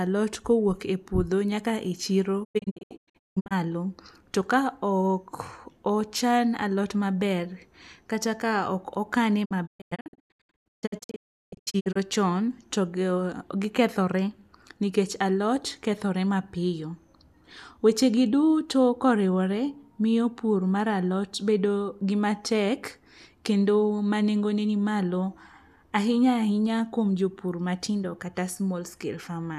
alot kowuok e puodho nyaka e chiro bende ni malo, to ka ok ochan alot maber kata ka ok okane maber kata tere e chiro chon to gikethore nikech alot kethore mapiyo. Wechegi duto koriwore miyo pur mar alot bedo gimatek kendo ma nengone ni malo ahinya ahinya kuom jopur matindo kata small scale